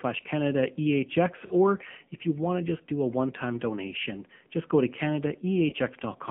slash canadaehx. Or if you want to just do a one-time donation, just go to canadaehx.com